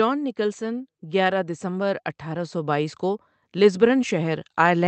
جان Nicholson کیارہ دسمبر اٹھارا سو بایس کو لسبرن شہر آٸرلینڈ میں